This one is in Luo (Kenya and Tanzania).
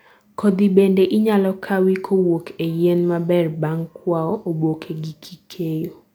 kodhi bende inyalo kawi kowuok e yien maber bang' kwao oboke gi kikeyo